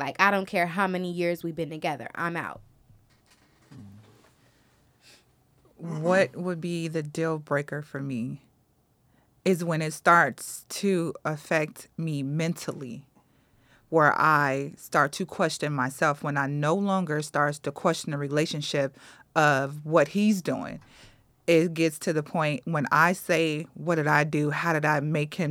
Like I don't care how many years we've been together. I'm out. What would be the deal breaker for me is when it starts to affect me mentally where I start to question myself when I no longer starts to question the relationship of what he's doing it gets to the point when I say, What did I do? How did I make him